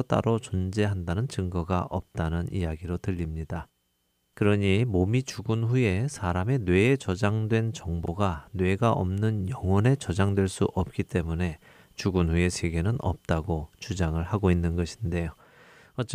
따로 존재한다는 증거가 없다는 이야기로 들립니다. 그러니 몸이 죽은 후에 사람의 뇌에 저장된 정보가 뇌가 없는 영혼에 저장될 수 없기 때문에 죽은 후의 세계는 없다고 주장을 하고 있는 것인데요. 어쩌면